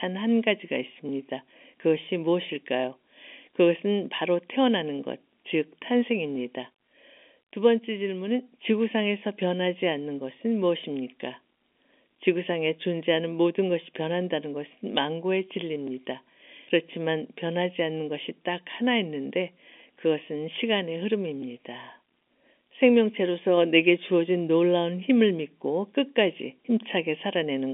단 한 가지가 있습니다. 그것이 무엇일까요? 그것은 바로 태어나는 것, 즉 탄생입니다. 두 번째 질문은 지구상에서 변하지 않는 것은 무엇입니까? 지구상에 존재하는 모든 것이 변한다는 것은 망고의 진리입니다. 그렇지만 변하지 않는 것이 딱 하나 있는데 그것은 시간의 흐름입니다. 생명체로서 내게 주어진 놀라운 힘을 믿고 끝까지 힘차게 살아내는